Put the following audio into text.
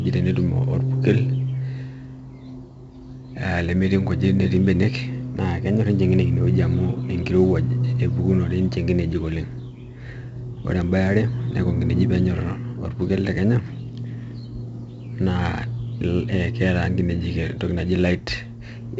tenetum orpukel. lemetii nkujit netii benek. kenyorr ninche nkinejik ine amu enkirowuaj. ebukunore ninche nkinejik oleng. ore mbaya eaere. ore peenyor orpukel keeta entoki naji ki light